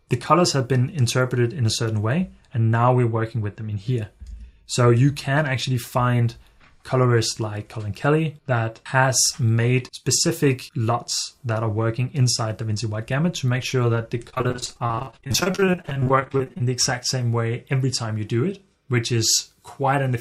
the colors have been interpreted in a certain way. And now we're working with them in here. So you can actually find colorists like Cullen Kelly that has made specific LUTs that are working inside DaVinci White Gamut to make sure that the colors are interpreted and worked with in the exact same way every time you do it, which is quite an